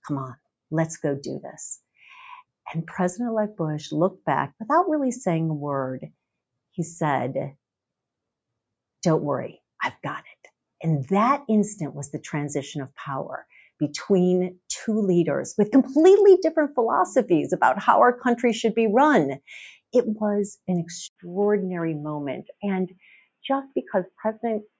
Come on, let's go do this. And President elect Bush looked back without really saying a word. He said, Don't worry, I've got it. And that instant was the transition of power between two leaders with completely different philosophies about how our country should be run. It was an extraordinary moment. And just because President